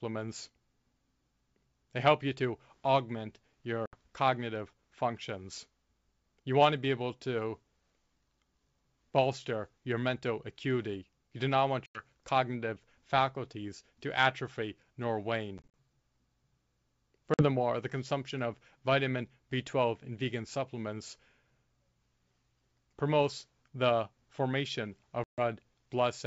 supplements, they help you to augment your cognitive functions. You want to be able to bolster your mental acuity. You do not want cognitive faculties to atrophy nor wane. Furthermore, the consumption of vitamin B12 in vegan supplements promotes the formation of red blood